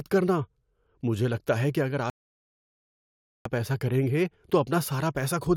کرنا۔ مجھے لگتا ہے کہ اگر آپ ایسا کریں گے تو اپنا سارا پیسہ کھو